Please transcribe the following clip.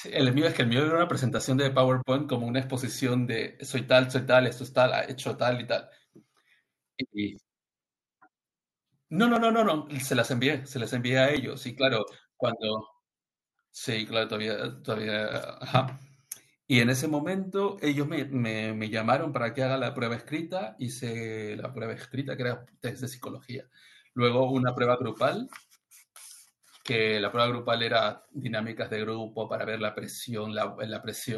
el mío es que el mío era una presentación de PowerPoint como una exposición de soy tal, soy tal, esto es tal, ha hecho tal y tal. Y, no, no, no, no, no, se las envié, se las envié a ellos. Y claro, cuando, sí, claro, todavía, todavía, ajá. Y en ese momento ellos me, me- me llamaron para que haga la prueba escrita, hice la prueba escrita que era test de psicología. Luego una prueba grupal, que la prueba grupal era dinámicas de grupo para ver la presión, la, la presión